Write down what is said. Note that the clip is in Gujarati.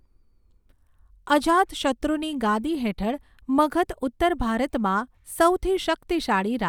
અજાતશત્રુની ગાદી હેઠળ મગધ ઉત્તર ભારતમાં સૌથી શક્તિશાળી